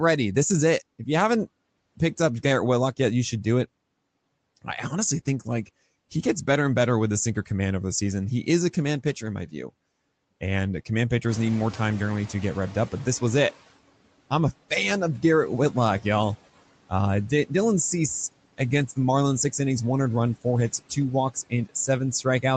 ready. This is it. If you haven't picked up Garrett Whitlock yet, you should do it. I honestly think like he gets better and better with the sinker command over the season. He is a command pitcher in my view. And command pitchers need more time generally to get revved up, but this was it. I'm a fan of Garrett Whitlock, y'all. Uh, D- Dylan Cease against the Marlins, six innings, one earned run, four hits, two walks, and seven strikeouts.